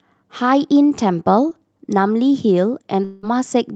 Hai Inn Temple Namly Hill and Temasek